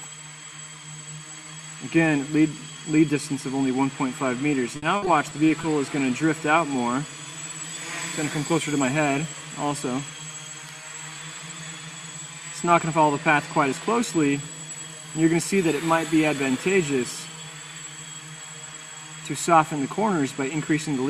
Again, lead, lead distance of only 1.5 meters. Now watch, the vehicle is gonna drift out more. It's gonna come closer to my head also. It's not gonna follow the path quite as closely. And you're gonna see that it might be advantageous to soften the corners by increasing the